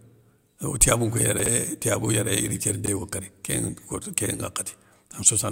o tiyabounko yéré, tiyabou yéré ir diérinté yogo kéri kén nkota kén ŋakhati, en soixante